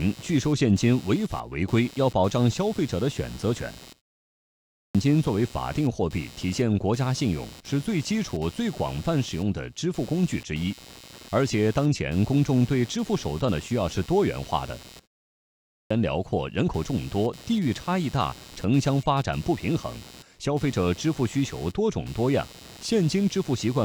拒收现金违法违规，要保障消费者的选择权。金作为法定货币，体现国家信用，是最基础、最广泛使用的支付工具之一。而且，当前公众对支付手段的需要是多元化的。员辽阔，人口众多，地域差异大，城乡发展不平衡，消费者支付需求多种多样，现金支付习惯